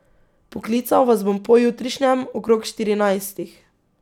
Poklical vas bom pojutrišnjem, okrog štirinajstih.